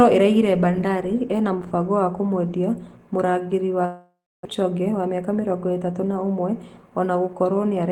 ĩraugire Bandari ena mũbango wa kũmũendia Mũrangĩrĩ wake Kipchoge wa mĩaka mĩrongo ĩtatũ na ũmwe ona gũkorwo